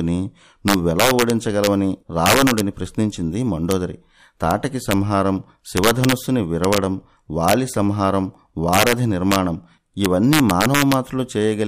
నువ్వెలా ఓడించగలవని రావణుడిని ప్రశ్నించింది మండోదరి తాటకి సంహారం శివధనుస్సుని విరవడం వాలి సంహారం వారధి నిర్మాణం ఇవన్నీ మానవ మాతృలు చేయగలిగే